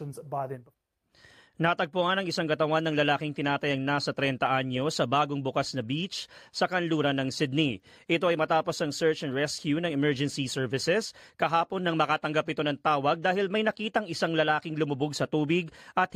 by then. Natagpuan ang isang katawan ng lalaking tinatayang nasa 30 anyo sa bagong bukas na beach sa kanluran ng Sydney. Ito ay matapos ang search and rescue ng emergency services kahapon nang makatanggap ito ng tawag dahil may nakitang isang lalaking lumubog sa tubig at